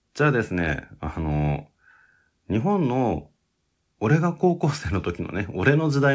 じゃあですね、あの、日本の、俺が高校生の時のね、俺の時代